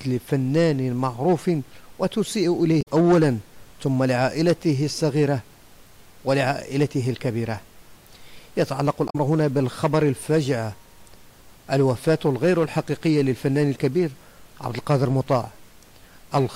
فنان معروف وتسيء إليه أولا ثم لعائلته الصغيرة ولعائلته الكبيرة يتعلق الأمر هنا بالخبر الفاجعة الوفاة الغير الحقيقية للفنان الكبير عبد القادر مطاع